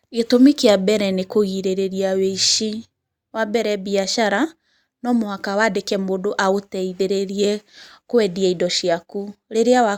Gĩtũmi kia mbere nĩ kũgirĩrĩria wũici. Wambere mbiacara nomũhaka wandĩke mũndũ agũteithĩrĩrie kwendia indo ciaku. Rĩrĩa